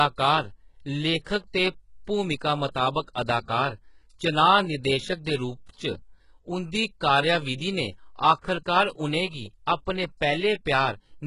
अदाकार, लेखक ते भूमिका मताबक अदाकार चनांऽ निर्देशक दे रूप च उंʼदी कार्यावधि ने आखरकार उʼनें गी अपने पैह्‌‌‌ले प्यार